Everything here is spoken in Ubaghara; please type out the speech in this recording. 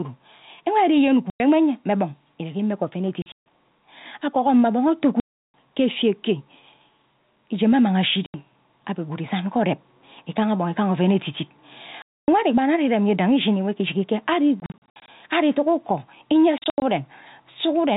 uguru enwe ari ire inyen uguru enwe ye mme gbon imeghe oven editid it nwo ari igbana irem nwi idngi nshini ijiki ke ari guad iduk ukor inyen sughuren sughuren